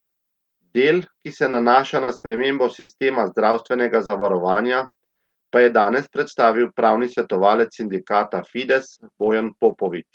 Del, ki se nanaša na spremembo sistema zdravstvenega zavarovanja, pa je danes predstavil pravni svetovalec sindikata Fides Bojan Popovič.